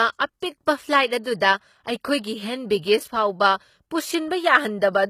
ꯑꯄꯤꯛꯄ ꯐ꯭ꯂꯥꯏꯠ ꯑꯗꯨꯗ ꯑꯩꯈꯣꯏꯒꯤ ꯍꯦꯟ ꯕꯦꯒꯦꯖ ꯐꯥꯎꯕ ꯄꯨꯁꯤꯟꯕ ꯌꯥꯍꯟꯗꯕ